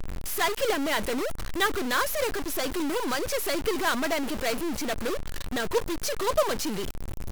Cycle అమ్మే అతను నాకు నాసి రకపు సైకిల్ను మంచి సైకిల్గా అమ్మడానికి ప్రయత్నించినప్పుడు నాకు పిచ్చి కోపం వచ్చింది.